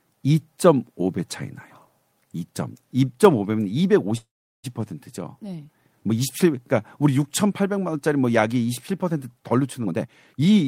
2.5배 차이 나요. 2점 2.5배면 250%죠. 네. 뭐 27, 그러니까 우리 6,800만 원짜리 뭐 약이 27%덜 늦추는 건데